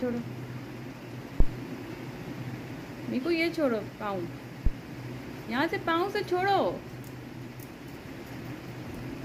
छोड़ो मेरे को ये छोड़ो पाऊँ यहाँ से पाँव से छोड़ो